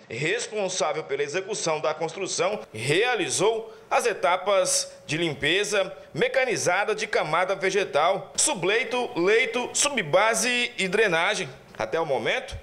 responsável pela execução da construção, realizou as etapas de limpeza mecanizada de camada vegetal, subleito, leito, subbase e drenagem. Até o momento,